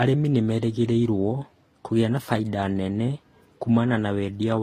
Arĩmi nĩmerĩgĩrĩirwo kũgĩa na baida nene kumana na wendia